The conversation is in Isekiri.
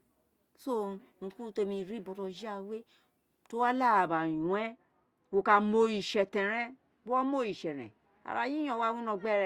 e so urun ki urun temi ri bo joghawe ti o wa leghe ara gbe yon uwo, wo kama oritse teren ti o mo oritse nen arayi yon wa wino gbere